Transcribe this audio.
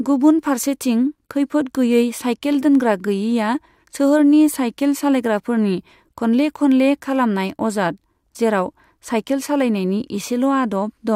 गुबुन फारसेथिं, खैफोद गैयै साइखेल दोनग्रा गैयैआ सोहोरनि साइखेल सालायग्राफोरनि खनले खनले खालामनाय अजाद, जेराव साइखेल सालायनायनि इसेल' आदब